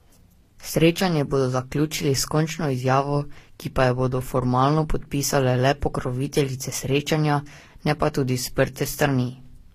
Srečanje bodo zaključili s končno izjavo, ki pa jo bodo formalno podpisale le pokroviteljice srečanja, ne pa tudi sprte strani.